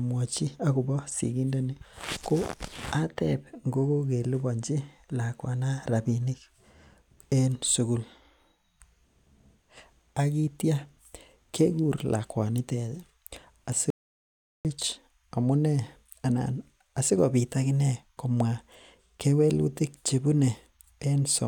akobo sigindet ni ateb ngo ko kelubanchi lakuet rabinik en sugul. Aitia kekur lakunitet ih asiko muawech amunee, anan asikobit akinee komwa, kewelutik chebune en